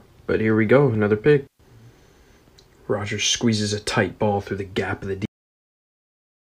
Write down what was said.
But here we go, another pick. Rodgers squeezes a tight ball through the gap of the D.